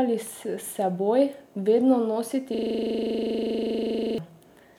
s seboj vedno nositi